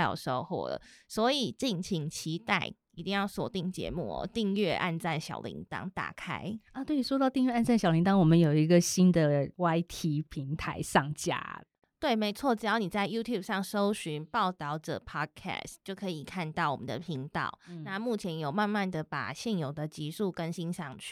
有收获了，所以敬请期待。一定要锁定节目哦，订阅、按赞、小铃铛打开啊！对，说到订阅、按赞、小铃铛，我们有一个新的 YT 平台上架。对，没错，只要你在 YouTube 上搜寻“报道者 Podcast”，就可以看到我们的频道。那目前有慢慢的把现有的集数更新上去，